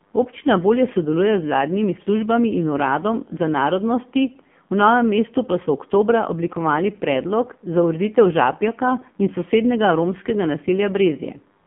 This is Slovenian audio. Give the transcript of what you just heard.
Občina bolje sodeluje z vladnimi službami in uradom za narodnosti, v Novem mestu pa so oktobra oblikovali predlog za ureditev Žabjaka in sosednjega romskega naselja Brezje.